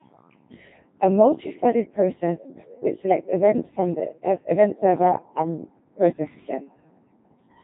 A multi-threaded process which selects events from the Event Server and processes them.